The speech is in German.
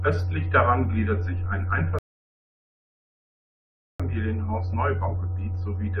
Östlich daran gliedert sich ein Einfamilienhaus-Neubaugebiet sowie der